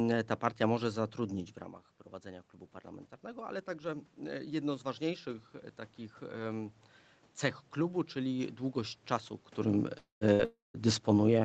ta partia może zatrudnić w ramach prowadzenia klubu parlamentarnego, ale także e, jedno z ważniejszych takich cech klubu, czyli długość czasu, którym dysponuje